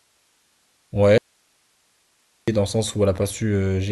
Ouais, dans le sens où elle a pas su euh, gérer,